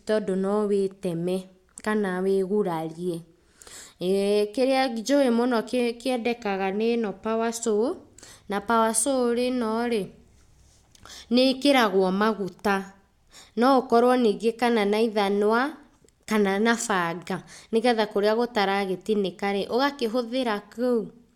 tondũ no wĩteme, kana wĩgurarie, ĩĩ, kĩrĩa njũĩ mũno kĩ kĩendekaga nĩ ĩno power saw na power saw ĩno rĩ, nĩ ĩkĩragwo maguta, no ũkorwo ningĩ kana na ithanwa kana na banga, nĩgetha kũrĩa gũtaragĩtinĩka rĩ, ũkahũthĩra kũu